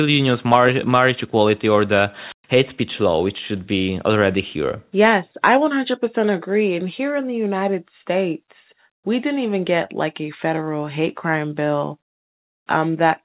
unions, mar- marriage equality, or the hate speech law, which should be already here. Yes, I 100% agree. And here in the United States, we didn't even get like a federal hate crime bill um, that